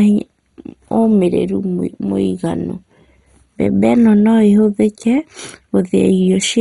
hinya ũmĩrĩru mũiganu, mbembe ĩno no ĩhũthĩke gũthĩa irio cia